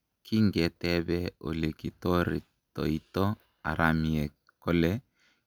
kingetebe ole ki toretoito haramiek kole,